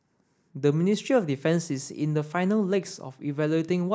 the Ministry of Defence is in the final legs of evaluating what